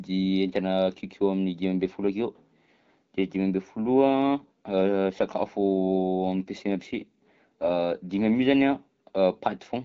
mividy entana akekeo amin'ny dimy amby folo akeo de dimy amby folo io a sakafo ampiasaina aby si, dimy amin'io zany a paty foagna